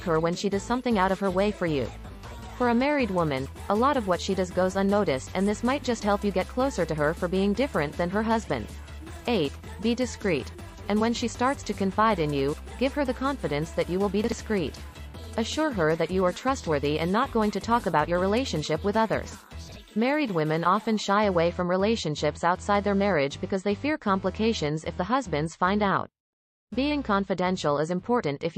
her when she does something out of her way for you. For a married woman, a lot of what she does goes unnoticed and this might just help you get closer to her for being different than her husband. 8. Be discreet. And when she starts to confide in you, give her the confidence that you will be discreet. Assure her that you are trustworthy and not going to talk about your relationship with others. Married women often shy away from relationships outside their marriage because they fear complications if the husbands find out. Being confidential is important if